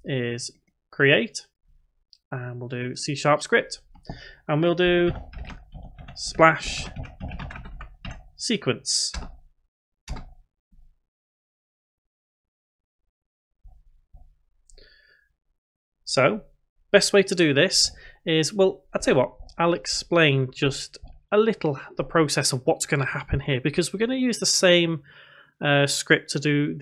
is create and we'll do C sharp script and we'll do splash sequence. So, best way to do this is, well, I'll tell you what, I'll explain just a little the process of what's going to happen here because we're going to use the same uh, script to do